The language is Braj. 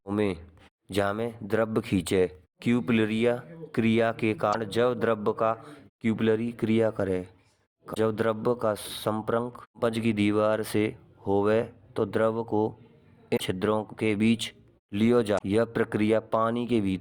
मा जमे द्रब खींचे कुप्लरिया क्रिया के कारण जब द्रब का कुप्लरिया क्रिया करें, जब द्रब का सम्प्रांक पज की दीवार से होवे तो द्रब को छिद्रो के बीच लियो जावे। यह प्रक्रिया पानी के भीतर